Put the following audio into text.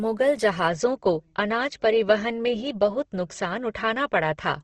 मुगल जहाज़ों को अनाज परिवहन में ही बहुत नुकसान उठाना पड़ा था।